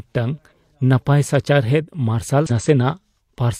ᱢᱤᱫᱴᱟᱝ ᱱᱟᱯᱟᱭ ᱥᱟᱪᱟᱨᱦᱮᱫ ᱢᱟᱨᱥᱟᱞ ᱱᱟᱥᱮᱱᱟᱜ ᱯᱟᱨᱥᱟᱞ